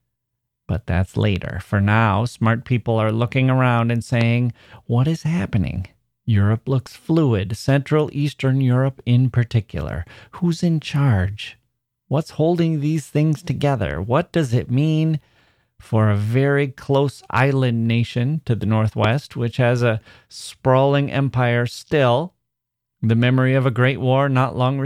But that's later. For now, smart people are looking around and saying, What is happening? Europe looks fluid, Central Eastern Europe in particular. Who's in charge? What's holding these things together? What does it mean for a very close island nation to the northwest, which has a sprawling empire still, the memory of a great war not long